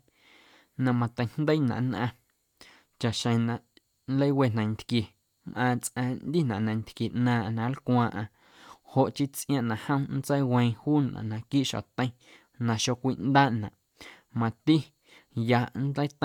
na mateijndeiinaꞌ nnꞌaⁿ chaꞌxjeⁿ na nlawe nantquie mꞌaaⁿ tsꞌaⁿ nꞌndinaꞌ nantquie ꞌnaaⁿꞌaⁿ na nlcwaaⁿꞌaⁿ joꞌ chii tsꞌiaaⁿꞌ na jom nntseiweeⁿ juunaꞌ naquiiꞌ xjoteiⁿ na xocwiꞌndaaꞌnaꞌ mati ya nlateiⁿ